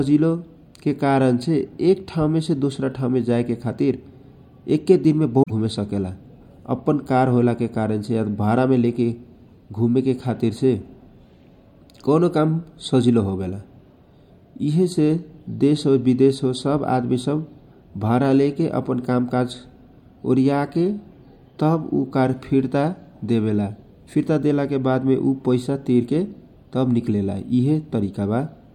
सजिलो के कारण से एक ठाउँ ने से दोस्रा ठाउँ जाएके खातिर एके दिनमे बहुत घुमे सकेला । अपन कार होएलाके कारणले या त भाडामे हुने के खातिर से कौनो काम सजिलो होवेला । यि हे से देश हो विदेश हो सब आदमी सब भारा लेके अपन काम काज ओरियाकि अब ऊ कार फिर्ता देवेला फिर्ता देला के वादमे ऊ पैसा तिरके तब निकलाई । यि हे तरीका वा